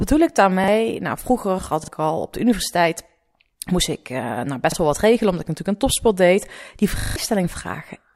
bedoel ik daarmee? Nou, vroeger had ik al op de universiteit moest ik eh, nou best wel wat regelen, omdat ik natuurlijk een topsport deed, die vrijstelling vragen.